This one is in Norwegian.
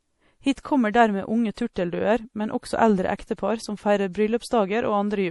Hit kommer dermed unge turtelduer , men også eldre ektepar som feirer bryllupsdager og andre